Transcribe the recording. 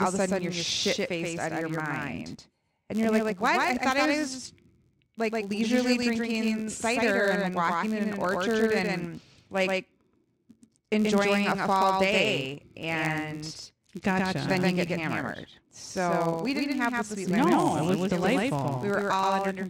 all of a sudden you're shit faced out of your mind. And you're like, what? I thought I was just like leisurely drinking cider and walking in an orchard and like enjoying a fall day. And Gotcha. Then you get hammered. So we didn't have the sweet No, sneak. it was delightful. It was, we were all under